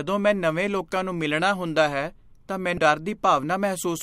ਜਦੋਂ ਮੈਂ ਨਵੇਂ ਲੋਕਾਂ ਨੂੰ ਮਿਲਣਾ ਹੁੰਦਾ ਹੈ ਤਾਂ ਮੈਨੂੰ ਡਰ ਦੀ ਭਾਵਨਾ ਮਹਿਸੂਸ